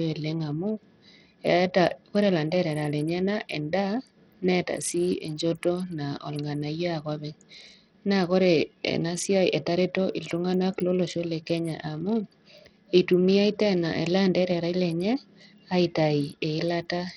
amu, eata, ore ilanderera lenyena endaa neata sii enchoto naa olg'anayioi ake openy. Naa orte ena siai etareto iltung'ana loloshpo le Kenya amu, eitumiyai teena ele andererai lenye aitayu eilata